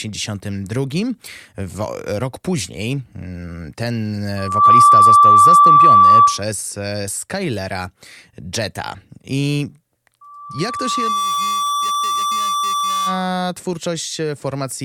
rok później mm, ten wokalista został zastąpiony przez e, Skylera Jetta i jak to się zmieni, jak to, jaki miał wpływ na twórczość e, formacji